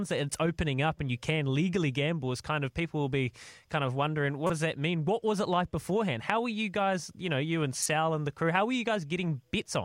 that it's opening up and you can legally gamble is kind of people will be kind of wondering what does that mean? What was it like beforehand? How were you guys, you know, you and Sal and the crew? How were you guys getting bets